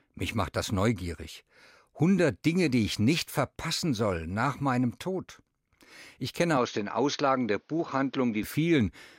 Mich macht das neugierig. 100 Dinge, die ich nicht verpassen soll nach meinem Tod. Ich kenne aus den Auslagen der Buchhandlung die vielen,